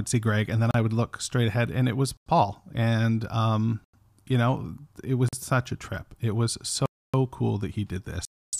would see Greg, and then I would look straight ahead, and it was Paul. And, um, you know, it was such a trip. It was so cool that he did this.